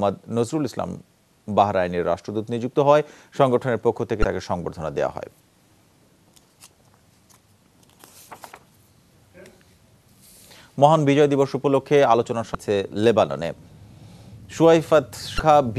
নজরুল ইসলাম বাহরাইনের রাষ্ট্রদূত নিযুক্ত হয় সংগঠনের পক্ষ থেকে তাকে সংবর্ধনা দেওয়া হয় মহান বিজয় দিবস উপলক্ষে আলোচনা হয়েছে লেবাননে সুয়াইফাত শাখা